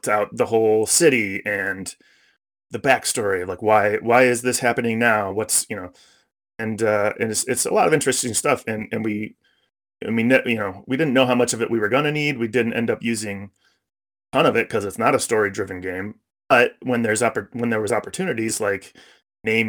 out the whole city and the backstory, like why why is this happening now? What's you know, and uh, and it's it's a lot of interesting stuff. And and we, I mean, you know, we didn't know how much of it we were gonna need. We didn't end up using ton of it because it's not a story driven game but when there's oppor- when there was opportunities like